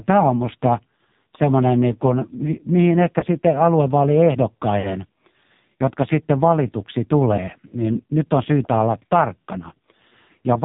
tämä on musta semmoinen, niin kun mi- mihin ehkä sitten aluevaaliehdokkaiden, jotka sitten valituksi tulee, niin nyt on syytä olla tarkkana ja